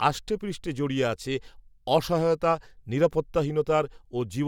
আষ্টেপৃষ্টে জড়িয়ে আছে, অসহায়তা, নিরাপত্তাহীনতার, ও